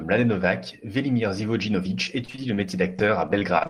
Mladenovac, Velimir Živojinović étudie le métier d'acteur à Belgrade.